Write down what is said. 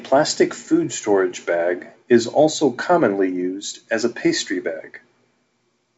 plastic food storage bag is also commonly used as a pastry bag.